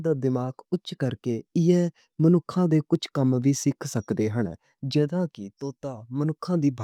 کے ایہ منکھ دے کجھ کم وی سکھ سکدے نیں۔ جدوں کہ اوہ منکھ دی